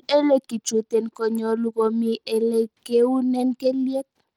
ele kichuten konyolu komii ele kiunen kelyek.